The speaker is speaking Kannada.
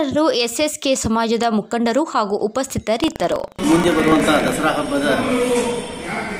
ಇತರರು ಕೆ ಸಮಾಜದ ಮುಖಂಡರು ಹಾಗೂ ಉಪಸ್ಥಿತರಿದ್ದರು ಮುಂದೆ ಬರುವಂತಹ ದಸರಾ ಹಬ್ಬದ